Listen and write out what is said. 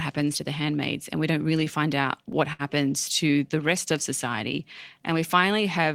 happens to the handmaids, and we don't really find out what happens to the rest of society. And we finally have